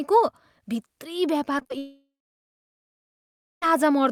भित्री व्यापारको लाजमर्दो